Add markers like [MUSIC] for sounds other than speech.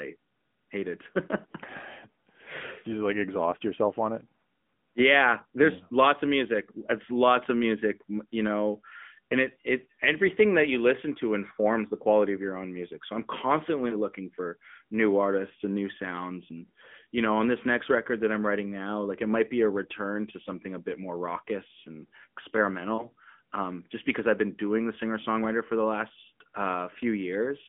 i hate it [LAUGHS] just like exhaust yourself on it yeah there's yeah. lots of music it's lots of music you know and it it everything that you listen to informs the quality of your own music so i'm constantly looking for new artists and new sounds and you know on this next record that i'm writing now like it might be a return to something a bit more raucous and experimental um, just because i've been doing the singer songwriter for the last uh, few years.